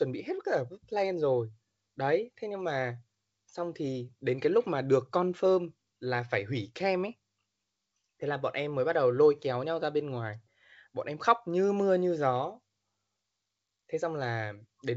chuẩn bị hết cả plan rồi đấy thế nhưng mà xong thì đến cái lúc mà được confirm là phải hủy kem ấy thế là bọn em mới bắt đầu lôi kéo nhau ra bên ngoài bọn em khóc như mưa như gió thế xong là đến